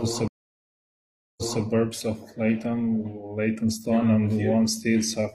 the suburbs of Leyton, Leytonstone and Wanstead suffered